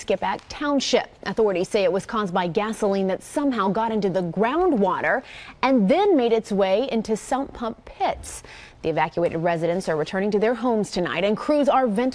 Skippack Township. Authorities say it was caused by gasoline that somehow got into the groundwater and then made its way into sump pump pits. The evacuated residents are returning to their homes tonight and crews are